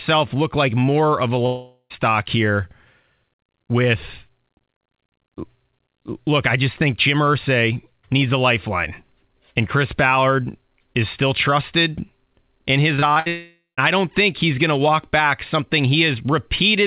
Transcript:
yourself look like more of a stock here with look, I just think Jim Irsay needs a lifeline. And Chris Ballard is still trusted in his eyes. I don't think he's going to walk back something he has repeatedly